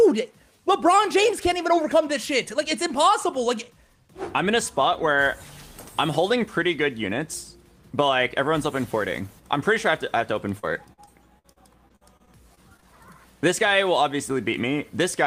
dude, LeBron James can't even overcome this shit. Like it's impossible. Like I'm in a spot where I'm holding pretty good units, but like everyone's open forting. I'm pretty sure I have to I have to open for it. This guy will obviously beat me. This